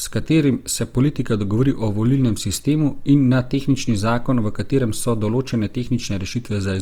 s katerim se politika dogovori o volilnem sistemu, in na tehnični zakon, v katerem so določene tehnične rešitve za